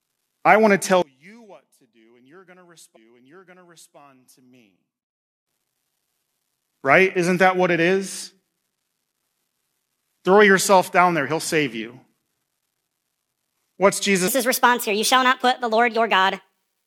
I want to tell you what to do, and you're going to respond to me. Right? Isn't that what it is? Throw yourself down there, he'll save you. What's Jesus' response here? You shall not put the Lord your God